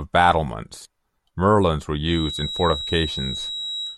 of battlements, merlons were used in fortifications